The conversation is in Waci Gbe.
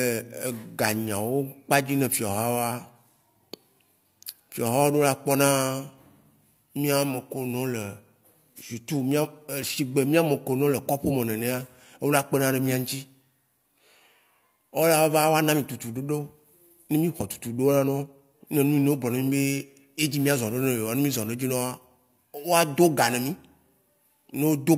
Le ega nyea wo kpa dzi fiaha woa, fiaha wo ɖo la kpɔ na mía ame ko no le shutu mía- shigbe mía ame ko no le kɔƒe me nenea, o ɖa kpeɖa ne mía ŋtsi. Ola ova wa mi tutu ɖuɖo. Ne mí hɔ tutu ɖo na no, ne nuine no gblɔ na mí be edzi mía zɔ̃ neno, ne mí zɔ̃ ɖo dzi yeoa wa do ga nɛ mí. Ne o do